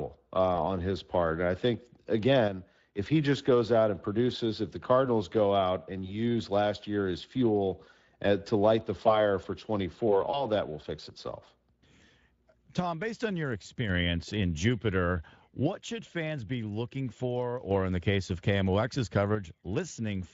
uh, on his part, and I think again, if he just goes out and produces, if the Cardinals go out and use last year as fuel uh, to light the fire for 24, all that will fix itself. Tom, based on your experience in Jupiter, what should fans be looking for, or in the case of KMOX's coverage, listening